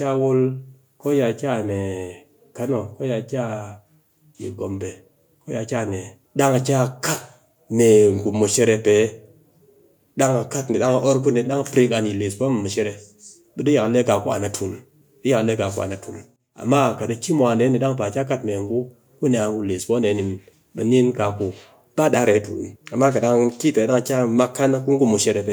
a wul, ko yi a ki a mee kano, ko yi a ki a yi gombe, ko ya ki a ne, dang a ki a kat mee ngu mushere pe, dang a kat ni, dang a or ku ni, dang pring an yi liis poo mɨ mishere ɓe dɨ yakal dee kaa ku an a tul, di yakal dee kaa ku an a tul, amma kat a ki mwan dee ni dang ba aki a kat mee ngu ku ni a ngu liis poo dee ni. ɓe nin kaa ku ba daa riye tul muw. amma kat dang a ki mwan dang a mak kaa na ku mushere